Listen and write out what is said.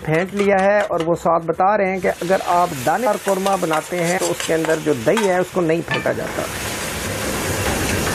फेंट लिया है और वो साथ बता रहे हैं कि अगर आप दानेदार कौरमा बनाते हैं तो उसके अंदर जो दही है उसको नहीं फेंटा जाता